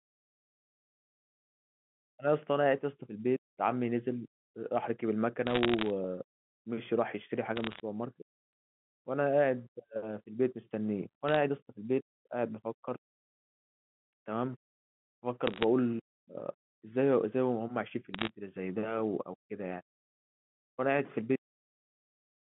انا يا اسطى انا قاعد يا اسطى في البيت عمي نزل راح ركب المكنه ومش راح يشتري حاجه من السوبر ماركت وانا قاعد آه، في البيت مستنيه وانا قاعد يا اسطى في البيت قاعد بفكر تمام بفكر بقول آه، ازاي ازاي هم عايشين في البيت اللي زي ده و- او كده يعني وانا قاعد في البيت